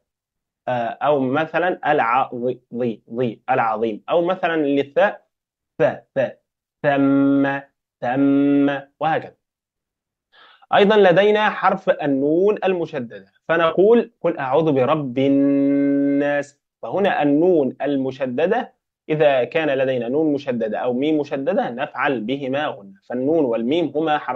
آه، أو مثلا العظيم العظيم أو مثلا للثاء ث ث ثم ثم وهكذا أيضا لدينا حرف النون المشددة فنقول قل أعوذ برب الناس فهنا النون المشددة إذا كان لدينا نون مشددة أو ميم مشددة نفعل بهما غنة فالنون والميم هما